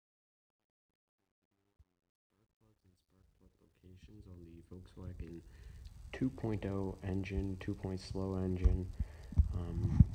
Okay, so this is a video on the spark plugs and spark plug locations on the Volkswagen 2.0 engine, 2-point slow engine, um,